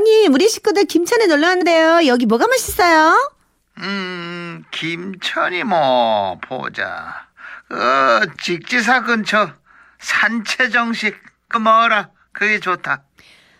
아버님, 우리 식구들 김천에 놀러 왔는데요. 여기 뭐가 맛있어요? 음, 김천이 뭐 보자. 어, 직지사 근처 산채정식 그 뭐라 그게 좋다.